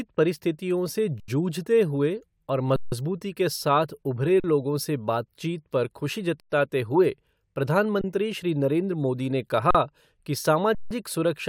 परिस्थितियों से जूझते हुए और मजबूती के साथ ऊभरे लोगों से बातचीत पर खुशी जताते हुए प्रधानमंत्री श्री नरेन्द्र मोदी ने कहा कि सामाजिक सुरक्षा